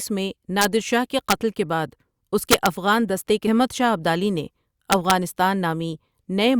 میں Nadir Shah کے قتل کے بعد اس کے افغان دستے کے احمد شاہ ابدالی نے افغانستان نامی نئے